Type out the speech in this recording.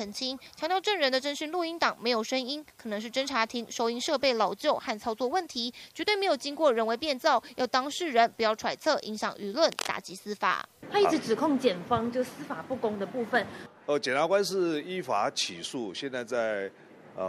清，强调证人的征讯录音档没有声音，可能是侦查厅收音设备老旧和操作问题，绝对没有经过人为变造。要当事人不要揣测，影响舆论，打击司法。他一直指控检方就司法不公的部分。哦，检察官是依法起诉，现在在。呃，